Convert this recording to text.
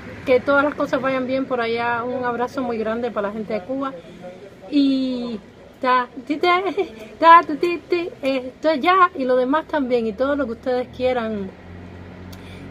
que todas las cosas vayan bien por allá un abrazo muy grande para la gente de Cuba y ta, ti, te, ta, eh, ya y lo demás también y todo lo que ustedes quieran.